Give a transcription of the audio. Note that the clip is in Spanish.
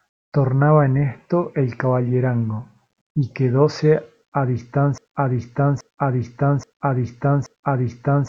tornaba en esto el caballerango, y quedóse a distancia